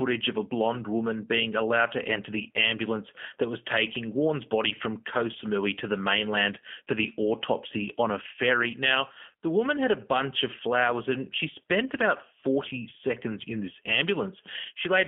footage of a blonde woman being allowed to enter the ambulance that was taking Warne's body from Koh Samui to the mainland for the autopsy on a ferry. Now, now, the woman had a bunch of flowers and she spent about 40 seconds in this ambulance. She later